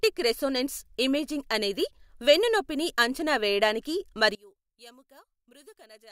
resonance imaging అనేది వెన్నునొప్పిని అంచనా వేయడానికి మరియు ఎముక, మృదు కణజాలం,